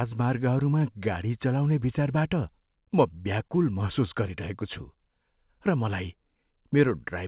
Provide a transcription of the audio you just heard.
राजमार्गहरूमा गाडी चलाउने विचारबाट म व्याकुल महसुस गरिरहेको छु, र मलाई मेरो